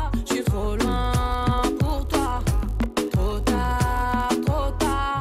beautiful